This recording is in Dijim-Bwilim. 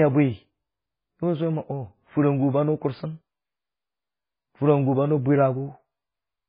ə bwi bən suwe mo oh furi ə gu bə nu kursən, furi a yu bə nu bwirəgu,